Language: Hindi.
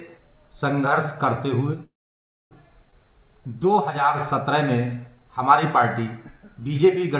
संघर्ष करते हुए 2017 में हमारी पार्टी बीजेपी